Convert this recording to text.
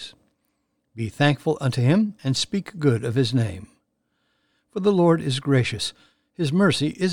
Be thankful unto Him, and speak good of His name. For the Lord is gracious, His mercy is